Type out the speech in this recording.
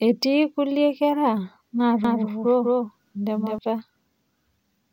Etii nkulie kera naatupurro entemata.